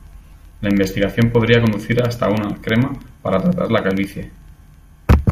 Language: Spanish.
La investigación podría conducir hasta una crema para tratar la calvicie.